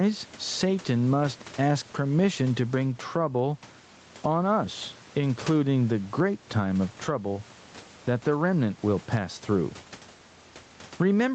Satan must ask permission to bring trouble on us, including the great time of trouble that the remnant will pass through. Remember